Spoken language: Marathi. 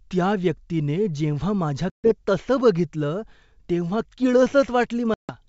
त्या व्यक्तीने जेव्हा माझ्याकडे तसं बघितलं तेव्हा किळसच वाटली